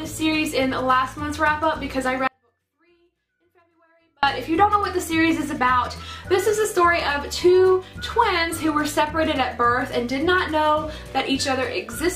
this series in last month's wrap-up because I read but if you don't know what the series is about, this is a story of two twins who were separated at birth and did not know that each other existed.